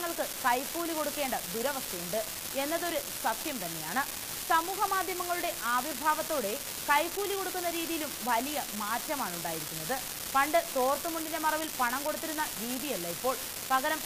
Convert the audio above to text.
കൈക്കൂലി കൊടുക്കേണ്ട ദുരവസ്ഥയുണ്ട് എന്നതൊരു സത്യം തന്നെയാണ് സമൂഹ മാധ്യമങ്ങളുടെ ആവിർഭാവത്തോടെ കൈക്കൂലി കൊടുക്കുന്ന രീതിയിലും വലിയ മാറ്റമാണ് ഉണ്ടായിരിക്കുന്നത് പണ്ട് തോർത്തുമുണ്ടിന്റെ മറവിൽ പണം കൊടുത്തിരുന്ന രീതിയല്ല ഇപ്പോൾ പകരം